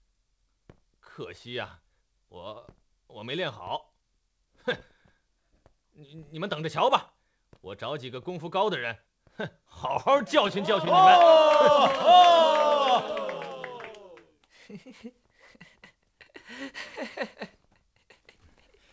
可惜呀，我我没练好，哼，你你们等着瞧吧，我找几个功夫高的人，哼，好好教训教训你们。